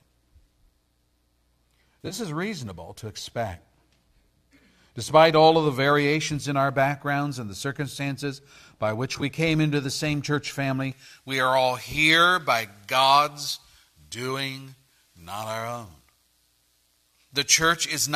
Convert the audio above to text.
This is reasonable to expect Despite all of the variations in our backgrounds and the circumstances by which we came into the same church family, we are all here by God's doing, not our own. The church is